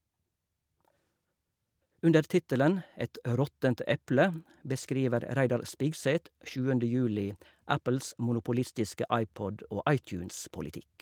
Under tittelen "Et råttent eple" beskriver Reidar Spigseth 7. juli Apples monopolistiske iPod- og iTunes-politikk.